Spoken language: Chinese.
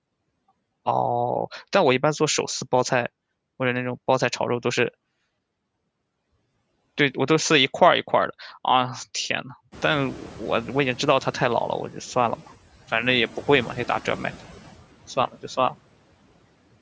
哦，但我一般做手撕包菜或者那种包菜炒肉都是，对，我都撕一块儿一块儿的。啊，天呐，但我我已经知道它太老了，我就算了吧，反正也不贵嘛，也打折买的。算了，就算了。